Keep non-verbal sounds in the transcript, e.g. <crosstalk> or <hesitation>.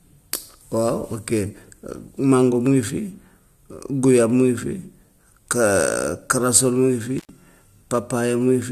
<noise> Waaw ok mango mu ngi fi, goyaab mi ngi fi, ka- <hesitation> karasol mu ngi fi, papaaya mu ngi fi,